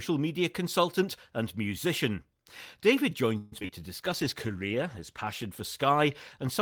media consultant, and musician. David joins me to discuss his career, his passion for Skye, and some